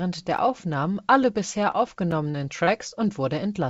während der Aufnahmen alle bisher aufgenommenen Tracks und wurde entlassen.